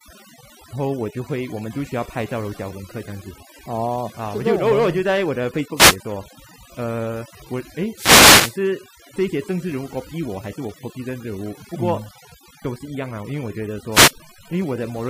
然后我就会，我们就需要拍照然后交功课这样子。哦啊，我就然后我就在我的 Facebook 写说，呃，我哎，不懂是这些政治人物过逼我还是我过逼政治人物，不过都是一样啊，因为我觉得说，因为我的某人